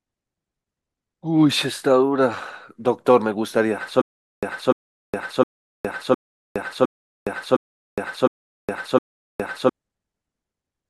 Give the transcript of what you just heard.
Uy, sí está dura. Doctor, me gustaría. Solo